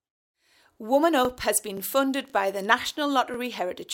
Womxn Up has been funded by the National Lottery Heritage